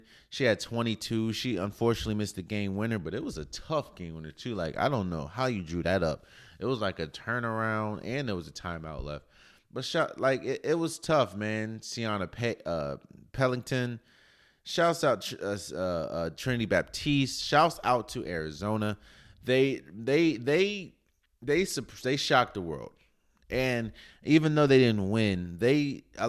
She had 22. She unfortunately missed the game winner, but it was a tough game winner too. Like I don't know how you drew that up. It was like a turnaround, and there was a timeout left. But shot like it, it was tough, man. Shaina Pe- uh, Pellington. Shouts out uh, uh, uh, Trinity Baptiste. Shouts out to Arizona. They they they they they shocked the world. And even though they didn't win, they uh,